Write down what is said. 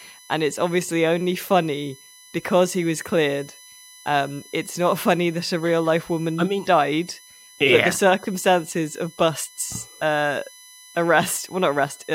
And it's obviously only funny because he was cleared. Um, it's not funny that a real life woman I mean, died. Yeah. But the circumstances of Bust's uh, arrest, well, not arrest,